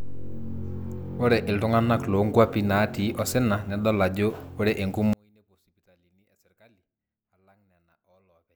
ore iltung'anak loonkuapi naatii osina nidol ajo ore enkumoi nepuo sipitalini esirkali alang nena ooloopeny